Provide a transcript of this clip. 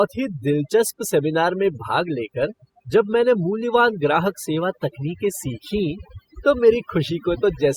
ही दिलचस्प सेमिनार में भाग ले कर, जब मैंने मूल्यवान ग्राहक सेवा तकनीकें सीखीं तो मेरी खुशी को तो जैसे